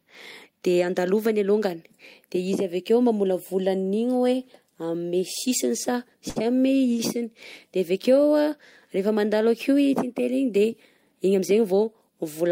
de andalovany alongany de izy avekeo mamolavola an'igny hoe hagnome tsy hisiny sa tsy hagnome hisiny de avekeo an rehefa mandalo akio tintely igny de igny aminjegny vao